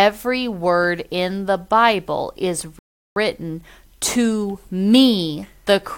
every word in the Bible is written to me, the